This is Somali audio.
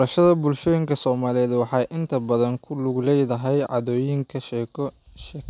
Barashada bulshooyinka Soomaalida waxay inta badan ku lug leedahay caadooyinka sheeko-sheekeysiga.